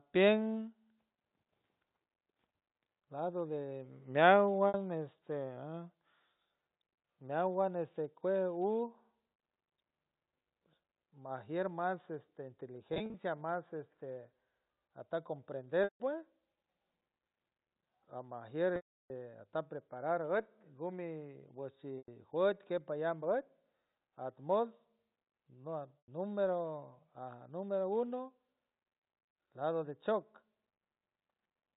sanajpien lado de meawuan neste de neawuan este cue u majier mas este inteligencia mas este aca comprender puej amajier este ata preparar red gumi guashi juet que payanboet armost no numero uno, lado de chork